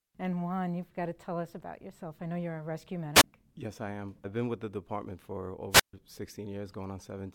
And Juan, you've got to tell us about yourself. I know you're a rescue medic. Yes, I am. I've been with the department for over 16 years, going on 17